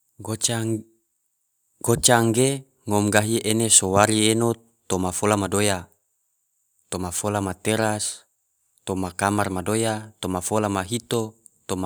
Goca ge ngom gahi ene so wari eno toma fola madoya, toma fola ma teras, toma kamar madoya, toma fola ma hito, toma